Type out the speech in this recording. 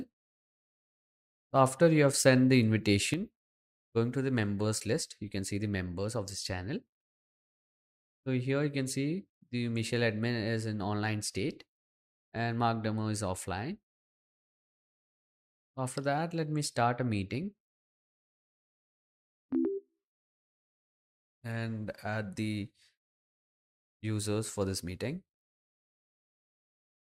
after you have sent the invitation going to the members list you can see the members of this channel so here you can see the Mitchell Admin is in online state and Marc Demo is offline. After that, let me start a meeting. And add the users for this meeting.